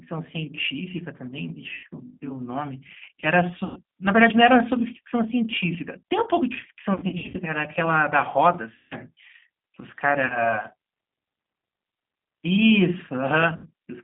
ficção científica também, deixa eu ver o nome. Era so... Na verdade, não era sobre ficção científica. Tem um pouco de ficção científica, era aquela da roda, sabe? Que os caras. Isso, aham. Que Os